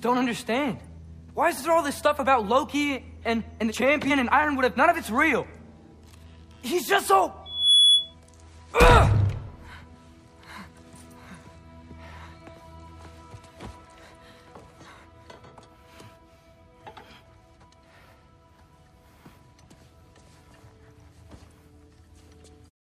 don't understand. Why is there all this stuff about Loki and, and the champion and Ironwood if none of it's real? He's just so